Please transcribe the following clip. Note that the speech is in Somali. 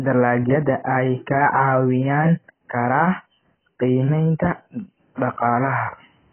dalagyada ayaa kaa caawin kara qiimeynta Dhaqaalaha.